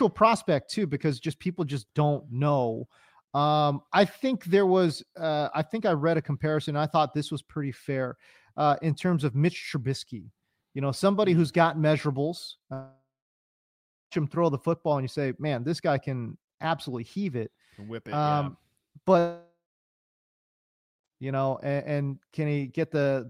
prospect too, because just people just don't know. Um, I think there was, uh, I think I read a comparison. I thought this was pretty fair uh, in terms of Mitch Trubisky. You know, somebody mm-hmm. who's got measurables. him throw the football and you say, man, this guy can absolutely heave it, can whip it. Um, yeah. But you know, and, and can he get the